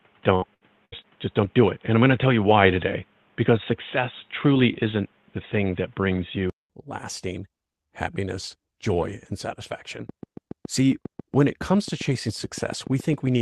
don't. Just just don't do it. And I'm going to tell you why today because success truly isn't the thing that brings you lasting happiness, joy, and satisfaction. See, when it comes to chasing success, we think we need to